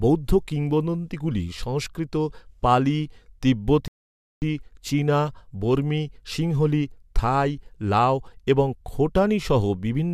বৌদ্ধ কিংবদন্তিগুলি সংস্কৃত, পালি, তিব্বতি, চীনা, বর্মী, সিংহলী, থাই, লাও এবং খোটানি সহ বিভিন্ন